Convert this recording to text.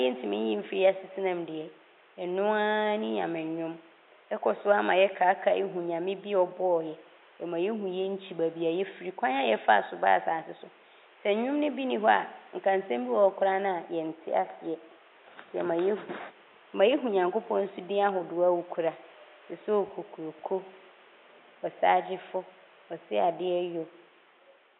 yɛntim nyi mfiri yɛ asetena mu deɛ, ɔnoaa ne Nyame nnwom. Ɔkɔ so ara ma yɛkaekae Nyame bi a Ɔbɔɔ yɛ ma yɛhu yɛ nkyi, baabi a yɛfiri, kwan a yɛfaa so baa asase so. Sɛ nnwom ne bi nni hɔ a, nka nsɛm bi wɔ hɔ koraa naa yɛnte aseɛ nti ɔma yɛhu. Ɔma yɛhu Nyankopɔn so din ahodoɔ a Ɔkura te sɛ Okokuroko, Ɔsagyefo, Ɔseadeɛyɔ,